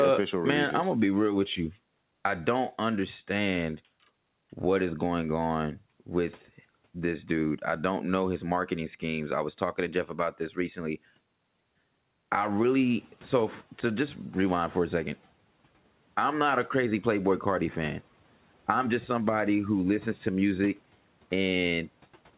official releases? man, I'm gonna be real with you. I don't understand what is going on with this dude. I don't know his marketing schemes. I was talking to Jeff about this recently. I really so f- to just rewind for a second. I'm not a crazy Playboi Carti fan. I'm just somebody who listens to music and